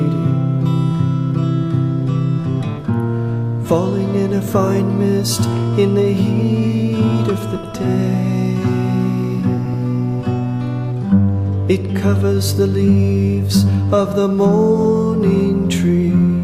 lady falling in a fine mist in the heat of the day. It covers the leaves of the morning tree.